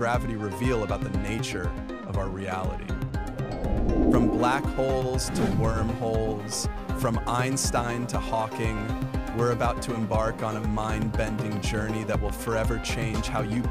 gravity reveal about the nature of our reality? From black holes to wormholes, from Einstein to Hawking, we're about to embark on a mind-bending journey that will forever change how you